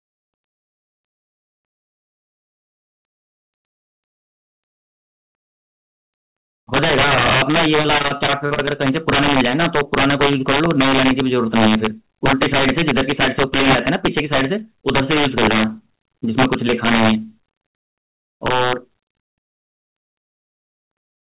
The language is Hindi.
हो जाएगा आप ना ये वाला चार्ट पेपर अगर कहीं से पुराने मिल जाए ना तो पुराने को यूज कर लो नए लाने की भी जरूरत नहीं है फिर उल्टी साइड से जिधर की साइड से वो प्लेन रहते हैं ना पीछे की साइड से उधर से यूज कर लेना जिसमें कुछ लिखा नहीं है और